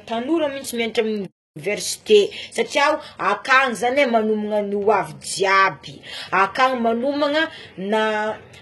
ny tanora mianatra amigny universite satry ao akagny zagny é manomana ny ho avy jiaby akagny manomana